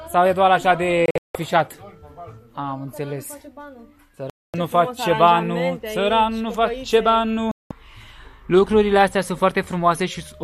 Sau e doar așa de afișat? Am înțeles. Țăran nu face banul, țăran nu face banul. Lucrurile astea sunt foarte frumoase și o